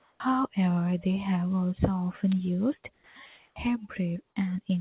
However, they have also often used Hebrew and